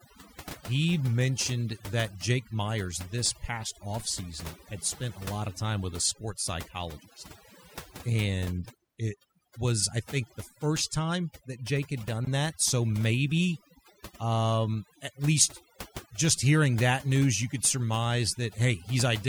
he mentioned that Jake Meyers this past offseason had spent a lot of time with a sports psychologist. And it was, I think, the first time that Jake had done that. So maybe um, at least just hearing that news, you could surmise that, hey, he's